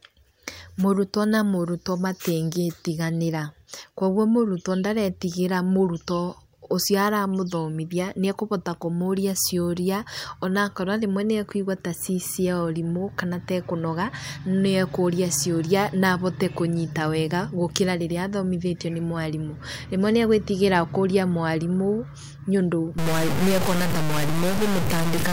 Mũrutwo na mũrutwo matingĩtiganĩra. Kuũguo mũrutwo ndaretigĩra mũrutwo ũcio aramũthomithia, nĩ ekũbota kũmũria ciũria, ona akorwo rĩmwe nĩ ekuigwa ta ci cia ũrimũ kana ta ekũnoga, nĩ ekũria ciũria na abote kũnyita wega gũkira rĩrĩa athomithĩtio nĩ mwarimũ. Rĩmwe nĩ egwĩtigĩra kũria mwarimũ nĩ ũndũ nĩ ekuona mwarimũ ta ekũmũtandĩka